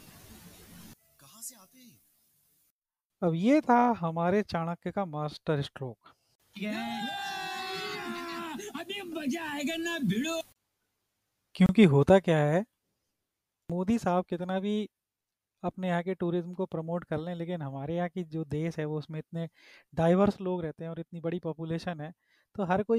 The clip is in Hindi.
कहा से आते हैं अब ये था हमारे चाणक्य का मास्टर स्ट्रोक अभी मजा आएगा ना भिड़ो क्योंकि होता क्या है मोदी साहब कितना भी अपने यहाँ के टूरिज़्म को प्रमोट कर लें लेकिन हमारे यहाँ की जो देश है वो उसमें इतने डाइवर्स लोग रहते हैं और इतनी बड़ी पॉपुलेशन है तो हर